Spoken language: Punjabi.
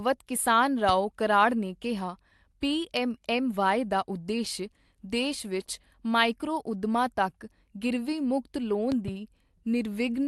ਭਗਵਤ ਕਿਸਾਨਰਾਓ ਕਰਾੜ ਨੇ ਕਿਹਾ, ਪੀਐੱਮਐੱਮਵਾਈ ਦਾ ਉਦੇਸ਼ ਦੇਸ਼ ਵਿੱਚ ਮਾਈਕਰੋ ਉੱਦਮਾਂ ਤੱਕ ਗਿਰਵੀ ਮੁਕਤ ਲੋਨ ਦੀ ਨਿਰਵਿਘਨ